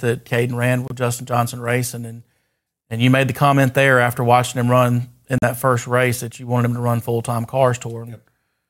that Caden ran with Justin Johnson Racing, and and you made the comment there after watching him run in that first race that you wanted him to run full time cars tour. Yep.